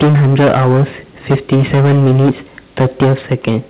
hundred hours fifty seven minutes thirty Seconds